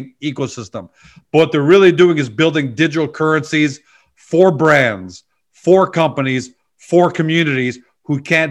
ecosystem. But what they're really doing is building digital currencies for brands, for companies, for communities who can't